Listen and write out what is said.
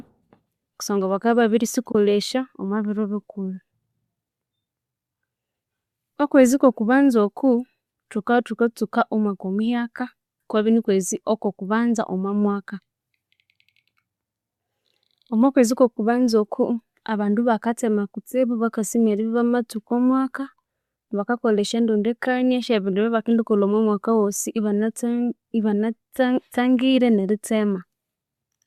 abandu bakabya ibabirisikolhesya omwa biro bikulhu okwezi kokubanza oku thukabya ithwamastuka omwaka omuhyaka ikwabya ini kwezi okwo kubanza omo mwa mwaka, omwa kwezi kokubanza oku abandu bakasima eribya bamatsuka omwaka bakakolha esya ndondekania esya ebindu ebyabakikolha omwa mwaka owosi ibanatsa ibana tsangi ibanatsangire neritsema.